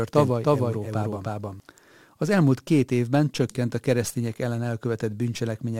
történt tavaly Európában. Az elmúlt két évben csökkent a keresztények ellen elkövetett bűncselekmények